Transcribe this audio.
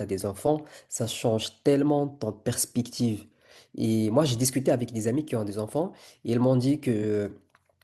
des enfants, ça change tellement ton perspective. Et moi, j'ai discuté avec des amis qui ont des enfants et ils m'ont dit que,